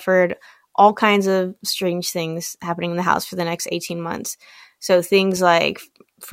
suffered all kinds of strange things happening in the house for the next 18 months. So things like